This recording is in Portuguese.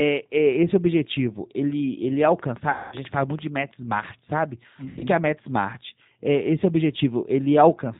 é, é, esse objetivo, ele, ele é alcançável, gente fala muito de Met Smart, sabe? Uhum. O que, uhum. que é a Met Smart? É, esse objetivo, ele é